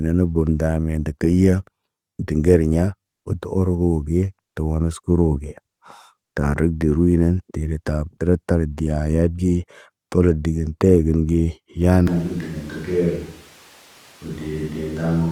dena bob ndaame nde keya. Teŋgeri ɲa, oto oro wobey, tu womos kuru ge. Aa tu kə gerimen, te be taab tərataab deya yabi. Tɔlob digin tɔ gini ge, yaa nə gə digin tə geri. Wo dee de ndamə